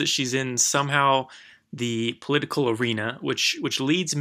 that she's in somehow the political arena, which which leads